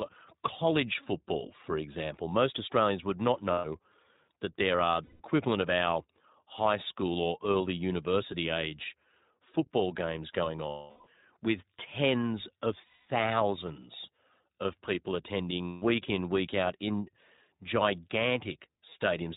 Like college football, for example, most Australians would not know that there are equivalent of our high school or early university age football games going on with tens of thousands of people attending week in, week out in gigantic stadiums.